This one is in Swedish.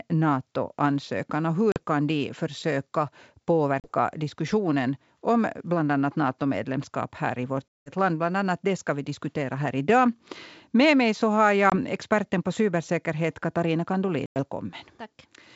Nato-ansökan? Och hur kan de försöka påverka diskussionen om bland annat NATO-medlemskap här i vårt land. Bland annat det ska vi diskutera här idag. Med mig så har jag experten på cybersäkerhet Katarina Kandolin. Välkommen. Tack.